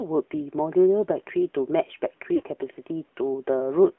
will be modular battery to match battery capacity to the route